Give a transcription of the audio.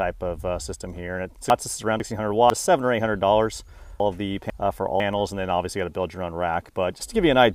type of uh, system here. And at 1600 watts, this is around a seven or eight hundred dollars uh, for all of the panels, and then obviously you got to build your own rack. But just to give you an